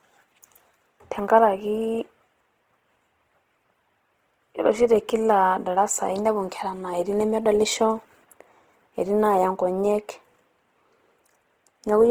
tengaraki Yiolo oshi te kila darasa enepu enkera naa etii enemesololisho, etii naaya ng'onyek neeku